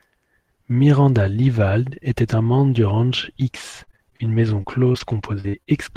Miranda Leevald était membre du Ranch X, une maison close composée